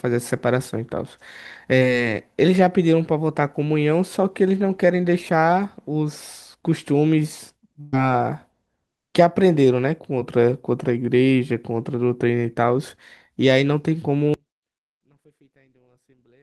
fazer essa separação e tal. É, eles já pediram para votar comunhão, só que eles não querem deixar os costumes da que aprenderam, né, com outra, com outra igreja, com outra doutrina e tal. E aí não tem como fazer